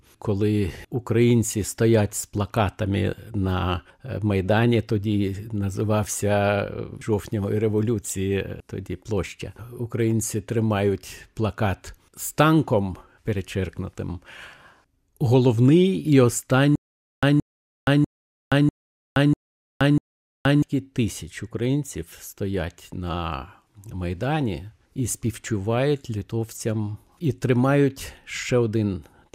коли українці стоять з плакатами на е, майдані, тоді називався е, жовтньої революції. Тоді площа українці тримають плакат з танком перечеркнутим. Головний і останній тисяч українців стоять на майдані і співчувають літовцям, і тримають ще один